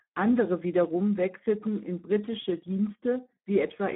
Andere wiederum wechselten in britische Dienste, wie etwa in